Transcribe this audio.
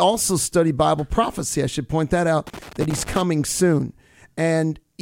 also study Bible prophecy. I should point that out that he's coming soon. And